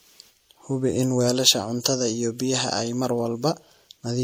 Hubi in weelasha cuntada iyo biyaha ay mar walba nadiif